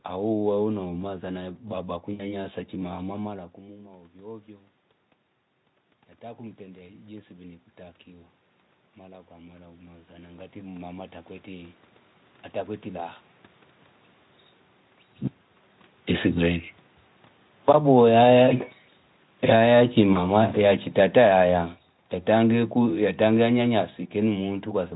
awuwa uno umazana baba akunyanyasa chimama mala akumuma ovyo ovyo atakumutendea jinsi vina chikutakiwa mara kwa mara umazana ngati chimama yachitata yaya yatangebyanyanyasie numuntu kwa